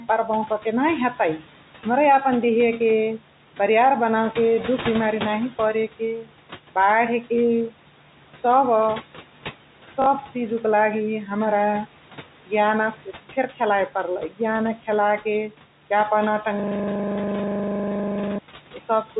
परबाहु कहाँके नाही हतइ । हमरा यापन दहियाके बारीयार बनवके दुख बिमारी नाही परके, बाण्हके सबा सबह चिजुक लागी । हमरा ज्ञान ज्ञानसे फेरी खेलाए पर्लाइ । ज्ञाना खेलाके यापन टङ्णिया । सबह